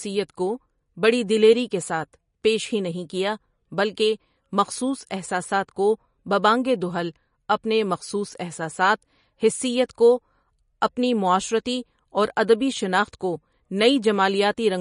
جنسیت کو بڑی دلیری کےساتھ پیش ہی نہیں کیا بلکہ مخصوص احساسات کوببانگ دہل اپنے مخصوص احساسات، حسیّت کو اپنی معاشرتی اور ادبی شناخت کونئی جمالیاتی